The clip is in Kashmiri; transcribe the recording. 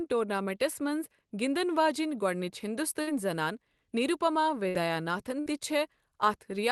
ٹورنامنٹَس منٛز گِنٛدَن واجیٚنۍ گۄڈٕنِچ ہندوستٲنۍ زنانہِ نروُپما ویدیا ناتھن تہِ چھےٚ اتھ